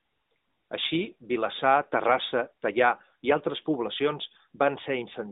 Així Vilassar, Terrassa, Teià i altres poblacions van ser